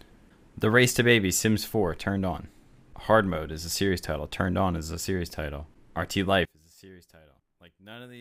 The Race to Baby, Sims 4, turned on. Hard Mode is a series title. Turned On is a series title. RT Life is a series title. Like none of the,